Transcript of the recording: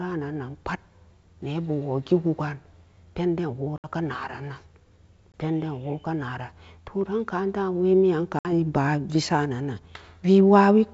da gah de pat ne bu wo gen wuken penn den woraka na ran pen den worakanara toh ran ka da'an wemin nan e'ba vesan nan wi wa'awi